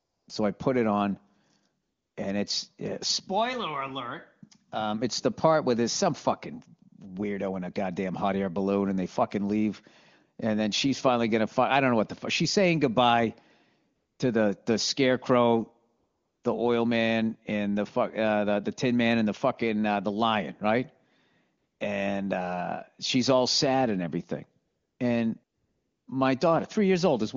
So I put it on, and it's uh, spoiler alert. Um, it's the part where there's some fucking weirdo in a goddamn hot air balloon, and they fucking leave, and then she's finally gonna. fuck. I don't know what the fuck. She's saying goodbye to the the scarecrow, the oil man, and the fuck uh, the the tin man, and the fucking uh, the lion, right? And uh, she's all sad and everything and my daughter, three years old, is